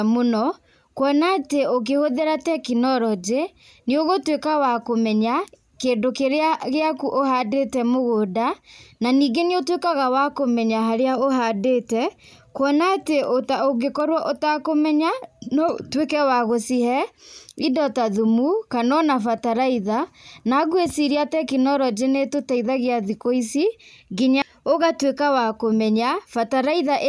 mũno. Kuona atĩ ũkĩhũthĩra teknoronjĩ, nĩ ũgũtuĩka wa kũmenya kĩndũ kĩrĩa gĩaku ũhandĩte mũgũnda. Na ningĩ nĩ ũtuĩkaga wa kũmenya harĩa ũhandĩte. Kuona atĩ ũngĩkorwo ũtakũmenya, no ũtuike wa gũcihe indo ta thumu, kana ona bataraitha. Na ngwiciria teknoronjĩ nĩ ĩtũteithagia thikũ ici, nginya ũgatuĩka wa kũmenya bataraitha